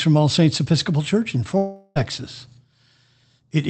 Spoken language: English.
from All Saints Episcopal Church in Fort Texas. It